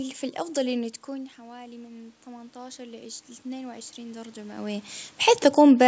في الأفضل إنه تكون حوالي من ثمنة عشر لإ-إاثنين وعشرين درجة مئوية، بحيث تكون